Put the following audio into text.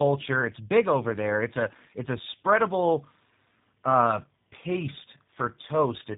culture. It's big over there. It's a it's a spreadable uh, paste for toast. It's